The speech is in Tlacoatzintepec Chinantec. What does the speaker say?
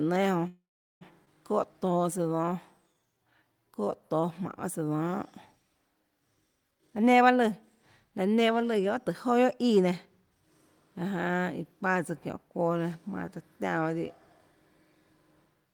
nenã çounã nenã pahâ liã juánhã jnanàtùhå joà guiohà guiohàíã páã tsouã çiónhå çuoã nenãjan jan laê tionhâ tsouã guióå nénâ tionhâ nínã ðuinã